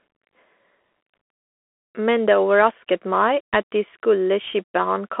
- Men det overrasket meg at de skulle kibbe han